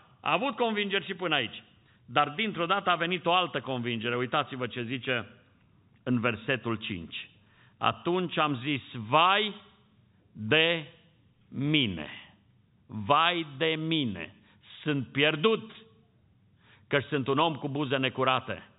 A avut convingeri și până aici. Dar dintr-o dată a venit o altă convingere. Uitați-vă ce zice în versetul 5. Atunci am zis, vai de mine, vai de mine, sunt pierdut, că sunt un om cu buze necurate.